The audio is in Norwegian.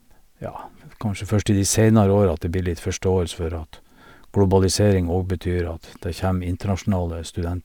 Ja, kanskje først i de seinere år at det blir litt forståelse for at globalisering óg betyr at det kjem internasjonale studenter